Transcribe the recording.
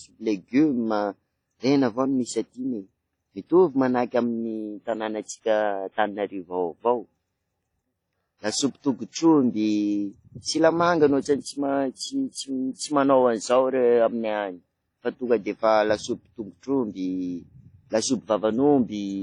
lasopy legume, reny avao misy aty e, mitovy manahaka amin'ny tananatsika Antanarivo ao avao, lasopy tongotr'omby, silamangany ohatrany tsy ma- tsy tsy- tsy manao anzao reo aminay any fa tonga defa lasopy tongotr'omby, lasopy vavan'omby,